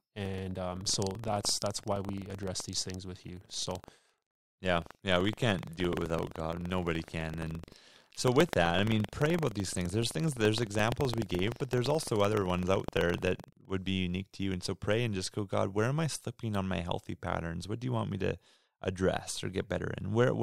and um, so that's that's why we address these things with you. So, yeah, yeah, we can't do it without God. Nobody can, and so with that, I mean, pray about these things. There's things, there's examples we gave, but there's also other ones out there that would be unique to you. And so pray and just go, God, where am I slipping on my healthy patterns? What do you want me to address or get better in? Where